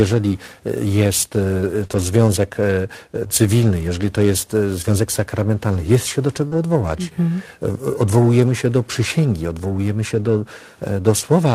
jeżeli e, jest e, to związek e, cywilny, jeżeli to jest związek sakramentalny, jest się do czego odwołać. Mhm. Odwołujemy się do przysięgi, odwołujemy się do, do słowa